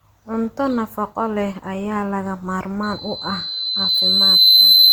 Cunto nafaqo leh ayaa lagama maarmaan u ah caafimaadka.